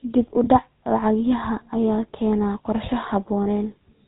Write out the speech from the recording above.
Dib u dhaca lacagaha ayaa keenaya qorshe aan habboonayn.